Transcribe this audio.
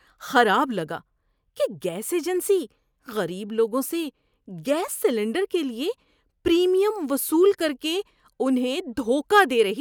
خراب لگا کہ گیس ایجنسی غریب لوگوں سے گیس سلنڈر کے لیے پریمیم وصول کر کے انھیں دھوکہ دے رہی